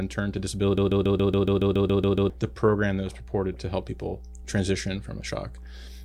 and turn to disability the program that was purported to help people transition from a shock